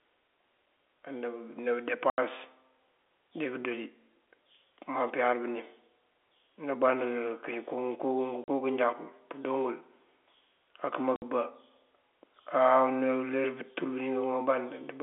ná depáas dí bundoodí pëmaŋ pëyar bënim. Anamband nëkëy kunkun unkëy manjakú, nëndoŋ ngël akëma ngëmbá. Áa uler pëntul kandí imband